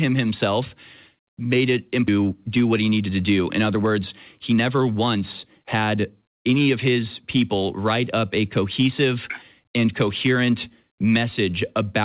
him himself made it impossible to do what he needed to do. In other words, he never once had any of his people write up a cohesive and coherent message about